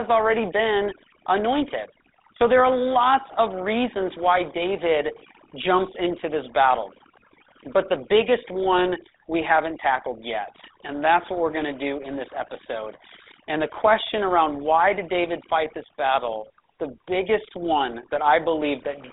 already been anointed. So there are lots of reasons why David jumps into this battle. But the biggest one we haven't tackled yet, and that's what we're going to do in this episode. And the question around why did David fight this battle, the biggest one that I believe that